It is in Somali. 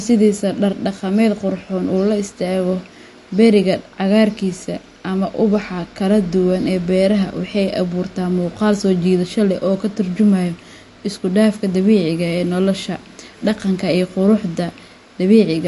sidiisa dhar dhaqameed qurxoon uu la istaago berriga cagaarkiisa, ama ubaxa kala duwan ee beeraha, waxay abuurtaa muuqaal soo jiidasho leh oo ka tarjumaya isku dhafka dabiiciga ah ee nolosha, dhaqanka, iyo quruxda dabiiciga